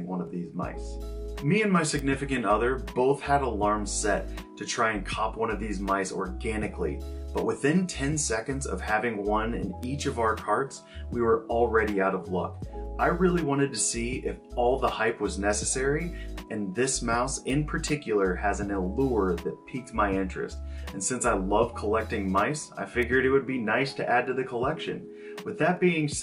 one of these mice. Me and my significant other both had alarms set to try and cop one of these mice organically, but within 10 seconds of having one in each of our carts, we were already out of luck. I really wanted to see if all the hype was necessary and this mouse in particular has an allure that piqued my interest. And since I love collecting mice, I figured it would be nice to add to the collection. With that being